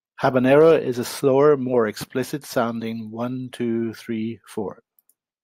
Habanera is a slower, more explicit sounding "one", two, "three"-four.